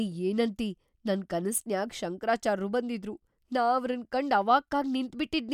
ಏನಂತಿ ನನ್‌ ಕನಸ್ನ್ಯಾಗ್ ಶಂಕರಾಚಾರ್ರು ಬಂದಿದ್ರು, ನಾ ಅವ್ರನ್‌ ಕಂಡ್ ಅವಾಕ್ಕಾಗ್‌ ನಿಂತ್ಬಿಟ್ಟಿದ್ನಿ.